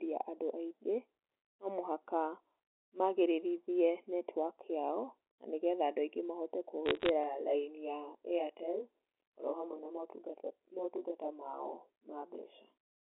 andũ aingĩ, no mũhaka magĩrĩrithie network yao nĩgetha andũ aingĩ mahote kũhũthĩra rini ya Airtel o hamwe na motungata mao ma mbeca.